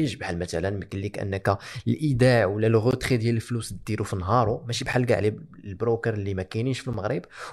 بحال مثلا يمكن لك انك الايداع ولا لو روتري ديال الفلوس ديرو في نهارو ماشي بحال كاع البروكر اللي ما كاينينش في المغرب